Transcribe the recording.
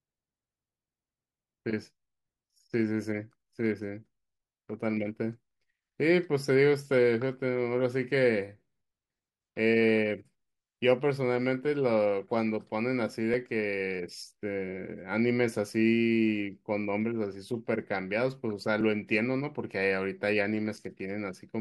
Sí, sí, sí, sí, sí, sí, totalmente. Y pues te digo, este, fíjate, ahora sí que eh, Yo personalmente lo, cuando ponen así de que este animes así con nombres así súper cambiados, pues o sea, lo entiendo, ¿no? Porque hay- ahorita hay animes que tienen así como